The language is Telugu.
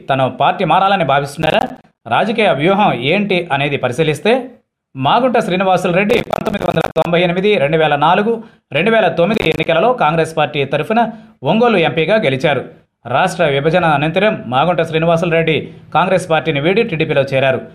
తను పార్టీ మారాలని భావిస్తున్నారా రాజకీయ వ్యూహం ఏంటి అనేది పరిశీలిస్తే మాగుంట శ్రీనివాసుల రెడ్డి పంతొమ్మిది వందల తొంభై ఎనిమిది రెండు వేల నాలుగు రెండు వేల తొమ్మిది ఎన్నికలలో కాంగ్రెస్ పార్టీ తరఫున ఒంగోలు ఎంపీగా గెలిచారు రాష్ట్ర విభజన అనంతరం మాగుంట శ్రీనివాసులు రెడ్డి కాంగ్రెస్ పార్టీని వీడి టీడీపీలో చేరారు